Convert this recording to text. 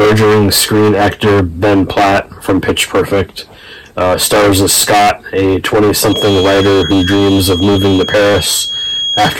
screen actor Ben Platt from Pitch Perfect. Uh, stars as Scott, a 20 something writer who dreams of moving to Paris. After